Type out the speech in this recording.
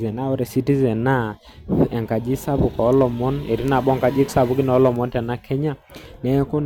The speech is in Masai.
na ore Citizen naa enkaji sapuk oo lomon etii nabo oo nkajijik sapuk oo lomon teena Kenya neeku